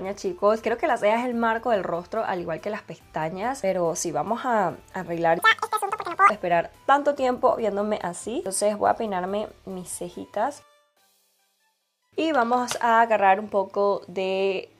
chicos. Creo que la ceja es el marco del rostro, al igual que las pestañas. Pero si vamos a arreglar ya este asunto porque no puedo esperar tanto tiempo viéndome así. Entonces voy a peinarme mis cejitas. Y vamos a agarrar un poco de